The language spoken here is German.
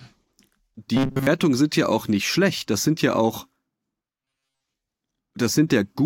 Die Bewertungen sind ja auch nicht schlecht. Das sind ja auch das sind ja